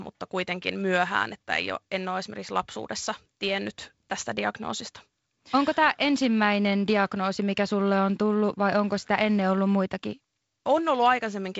mutta kuitenkin myöhään, että ei ole, en ole esimerkiksi lapsuudessa tiennyt tästä diagnoosista. Onko tämä ensimmäinen diagnoosi, mikä sulle on tullut vai onko sitä ennen ollut muitakin? On ollut aikaisemminkin